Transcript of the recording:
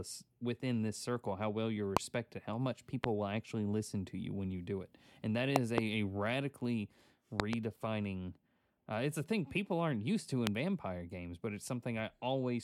this within this circle, how well you're respected, how much people will actually listen to you when you do it, and that is a, a radically redefining. Uh, it's a thing people aren't used to in vampire games, but it's something I always